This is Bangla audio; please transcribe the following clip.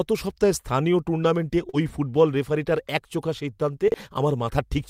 গত সপ্তাহের স্থানীয় টুর্নামেন্টে ওই ফুটবল রেফারিটার একচোখো সিদ্ধান্তে আমার মাথার ঠিক